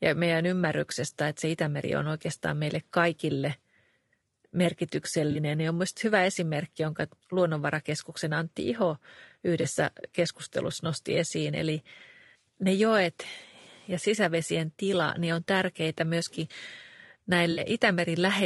ja meidän ymmärryksestä, että se Itämeri on oikeastaan meille kaikille merkityksellinen. Ja on myös hyvä esimerkki, jonka Luonnonvarakeskuksen Antti Iho yhdessä keskustelussa nosti esiin. Eli ne joet ja sisävesien tila niin on tärkeitä myöskin näille Itämerin